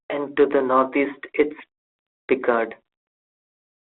and to the northeast is Picard.